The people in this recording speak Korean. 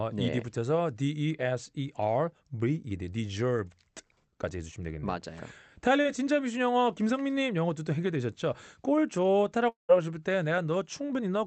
네. ed 붙여서 d e s e r v e d deserved. 까지 해주시면 되겠네요. 맞아요. 탈리의 진짜 미신 영어 김성민님 영어 두도 해결되셨죠? 골 좋다라고 말하고 싶을 때 내가 너 충분히 너